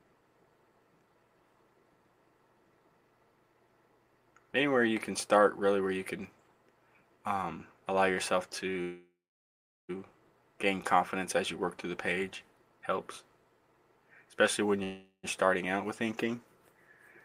anywhere you can start, really, where you can um, allow yourself to gain confidence as you work through the page helps, especially when you're starting out with inking.